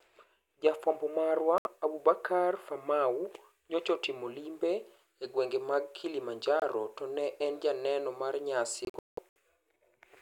Jafwambo marwa Aboubakar Famau nyocha otimo limbe e gwenge mag Kilimanjaro to ne en janeno mar nyasi go.